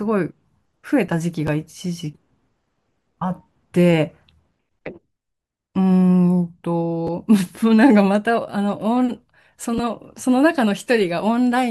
ごい増えた時期が一時期あって、うーんと、なんかまた、あの、オン、その、その中の一人がオンラ